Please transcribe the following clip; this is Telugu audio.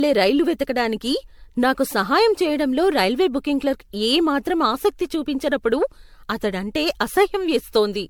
రైలు వెతకడానికి నాకు సహాయం చేయడంలో రైల్వే బుకింగ్ క్లర్క్ ఏమాత్రం ఆసక్తి చూపించనప్పుడు అతడంటే అసహ్యం వేస్తోంది.